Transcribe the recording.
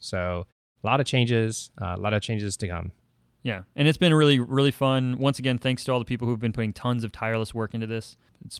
So a lot of changes, uh, a lot of changes to come. Yeah, and it's been really really fun. Once again, thanks to all the people who've been putting tons of tireless work into this. It's